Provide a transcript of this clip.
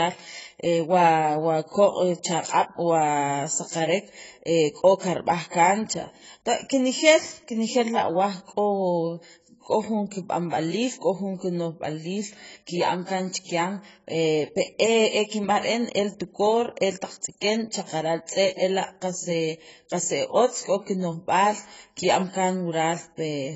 waral, he wa wa k'oq' chaq'ab', wa saqarek, k'o kirb'aj kaan cha', tonc kinejeel kinejeel, k'o jun kib'anb'aliil, k'o jun kino'jb'aliil ya'm kaan chikyan, e he kipe, e kinb'aj re'en e li tukor, el taq tz'iken xaqara' li tz'e' ela' qas e qas e otz, k'o kino'jb'aal kiya'm kaan waral pe